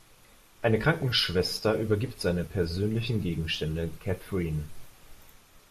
Eine Krankenschwester übergibt seine persönlichen Gegenstände Catherine.